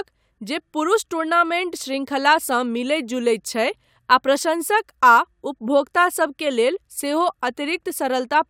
जे पुरुष टूर्नामेन्ट शृङ्खलासँ मिलैत जुलैत छै, आ प्रशंसक आ उपभोक्तासब के लेल सेहो अतिरिक्त सरलता